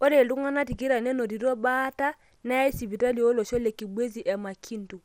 Ore ltunganak tikitam nenotito baa neyae sipitali olosho le kibwezi o Makindu.